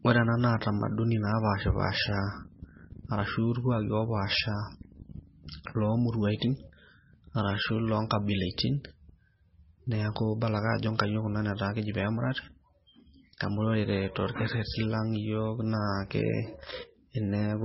Ore ena naa tamaduni napashipasha, arashu irkuaki opaasha, lomuruaitin, arashu lonkabilaitin, neeku idol ake ajo nkayiok kuna netaa kejo pemurati, amu ore torkerrerri lang' yiok naa ke, eneeku